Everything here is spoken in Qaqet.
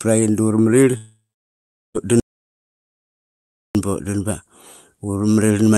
Mlutpraiqi, duramarir, dutdan, butdan, ba uramarirl na ma